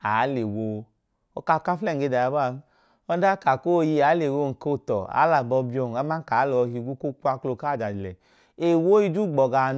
aa lẹ ewo? Ọka n ge da a ya bọọ an. Ọdanka a ka aa lẹ ewon, ng ka ootọ, aa lẹ abọ bi ọọn aman ka aa lẹ ọọ kwu kla aklo ku aa ajaajẹ. Ewo i je ugbọga